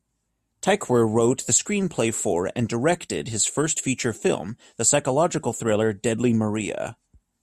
Tykwer wrote the screenplay for-and directed-his first feature film, the psychological thriller Deadly Maria.